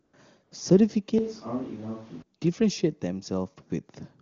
certificates aren't enough to differentiate themself with